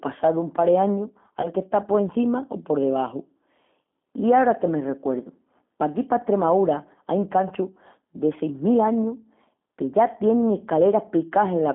passal dun pareañu al qu'está porcima o porbaxu. I ara que me recuerdu, paquí pa Estremaúra ain canchus d'ai seis mil añus que ya tienin escaleras picás ena